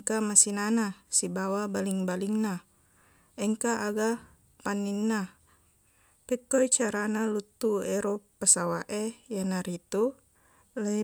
engka masinana sibawa baling-balingna. Engka aga panninna. Pekkoi carana luttuq ero pesawat e. Iyanaritu,